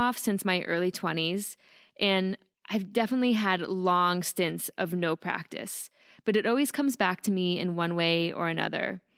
off since my early 20s and I've definitely had long stints of no practice, but it always comes back to me in one way or another.